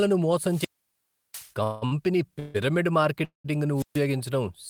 మోసం company pyramid మార్కెటింగ్ను ఉపయోగించడం